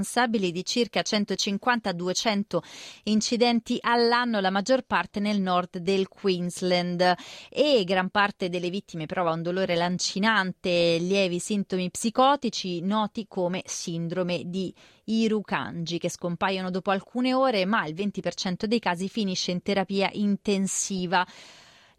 responsabili di circa 150-200 incidenti all'anno, la maggior parte nel nord del Queensland e gran parte delle vittime prova un dolore lancinante, lievi sintomi psicotici noti come sindrome di Irukanji che scompaiono dopo alcune ore, ma il 20% dei casi finisce in terapia intensiva